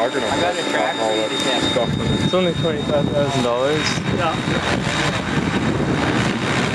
bargain on I this. Got all that stuff. It's only twenty five thousand dollars. Yeah.